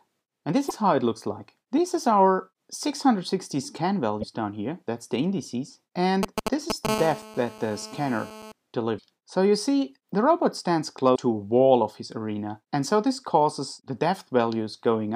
And this is how it looks like. This is our 660 scan values down here, that's the indices, and this is the depth that the scanner delivers. So you see, the robot stands close to a wall of his arena, and so this causes the depth values going